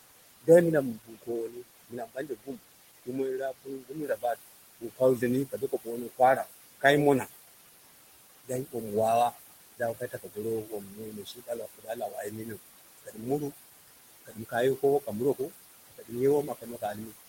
dai mila biɨ bo gowni, milamɨ ɓanje gum, dumoi raap kunung gundira baat boa kaaghildi ni ka doko ɓoono kwaara kai mona dai wom wawa kɨda wokai taka goro wom mui me shi ɓalau, kida lau ayim mi meu aka dim muru, aka kaye kowo ka muroko, aka ɗɨm yie wom kai almai, ka ali